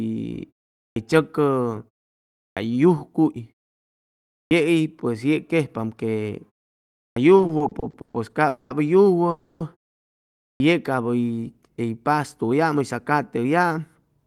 hʉy hʉy tzʉcʉ cay yujcuy yei pues yeg quejpam que ca yujwʉpʉ pues cap yujwʉ ye cap hʉy paztu ʉyam hʉy zacate ʉyaam